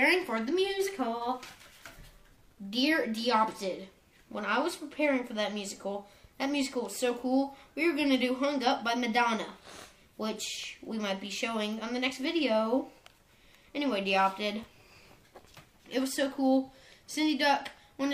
preparing for the musical. Dear Deopted, When I was preparing for that musical, that musical was so cool, we were going to do Hung Up by Madonna, which we might be showing on the next video. Anyway, Deopted, It was so cool. Cindy Duck wanted